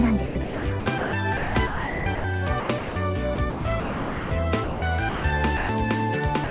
なんですが